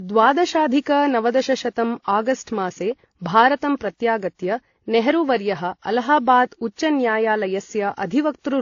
द्वादशाधिक नवदशशतं अगस्ट् मासे भारतं प्रत्यागत्य, नेहरू वर्यः अलाहाबाद् उच्चन्यायालयस्य अधिवक्तृरूपेण